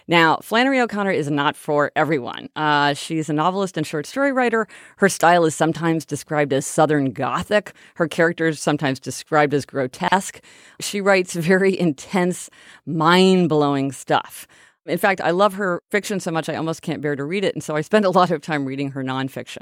Now, Flannery O'Connor is not for everyone. Uh, she's a novelist and short story writer. Her style is sometimes described as Southern Gothic. Her characters sometimes described as grotesque. She writes very intense, mind blowing stuff. In fact, I love her fiction so much I almost can't bear to read it, and so I spend a lot of time reading her nonfiction.